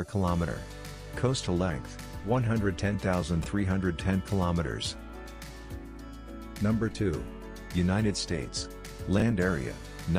kilometer. Coastal length, 110,310 kilometers. Number 2. United States. Land area,